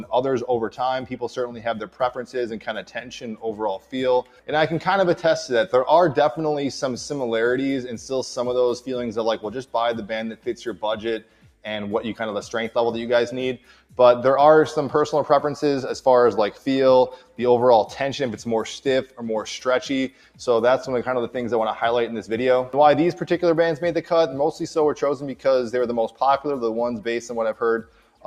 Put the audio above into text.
others over time. People certainly have their preferences and kind of tension overall feel. And I can kind of attest to that. There are definitely some similarities and still some of those feelings of like, well, just buy the band that fits your budget and what you kind of the strength level that you guys need. But there are some personal preferences as far as like feel, the overall tension, if it's more stiff or more stretchy. So that's one of the kind of the things I wanna highlight in this video. Why these particular bands made the cut, mostly so were chosen because they were the most popular, the ones based on what I've heard uh,